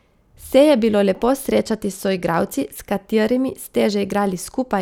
Se je bilo lepo srečati s soigralci, s katerimi ste že igrali skupaj,